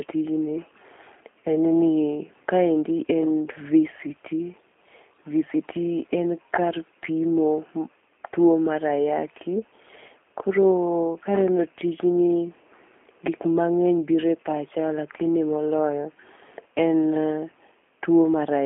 tijni en ni kaendi en VCT. VCT en kar pimo tuo mar ayaki. Koro kaneno tijni gik mang'eny biro e pacha lakini moloyo en tuo mar